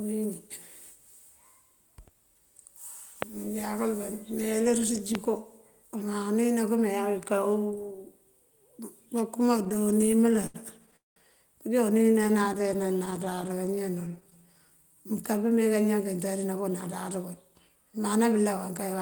uwíin njí. Manjakúl ndameyëlerëţ jiko maa unúwí nakëme yá kawúu bakëme doon nimëlër pëjo unúwí nanaţe wí nanaţáaţ kañanul, mënká pëme kañan kinţari nako naţáaţ kul. Bëman áa bëlawan kay